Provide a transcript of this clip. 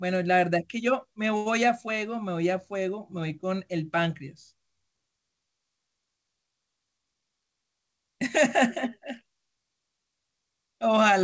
bueno, la verdad es que yo me voy a fuego, me voy a fuego, me voy con el páncreas. Ojalá.